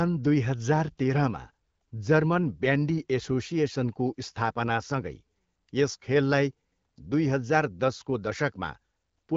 दुई हजार तेह्रमा जर्मन ब्यान्डी एसोसिएसनको स्थापनासँगै यस खेललाई दुई हजार दसको दशकमा